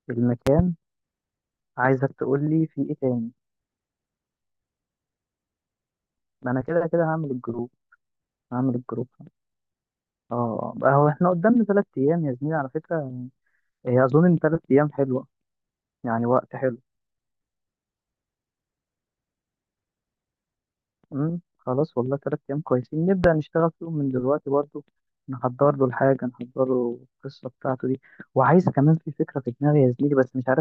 المكان عايزك تقول لي في ايه تاني ما انا كده كده هعمل الجروب هعمل الجروب اه بقى هو احنا قدامنا ثلاث ايام يا زميلي على فكرة إيه اظن ان ثلاث ايام حلوة يعني وقت حلو امم خلاص والله ثلاث ايام كويسين نبدأ نشتغل فيهم من دلوقتي برضو نحضر له الحاجة نحضر له القصة بتاعته دي وعايز كمان في فكرة في دماغي يا زميلي بس مش عارف